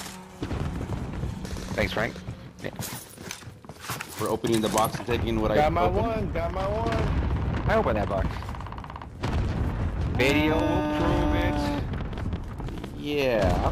Thanks, Frank. Yeah. We're opening the box and taking what got I got. my opened. one, got my one. I opened that box. Video uh, will prove it. Yeah,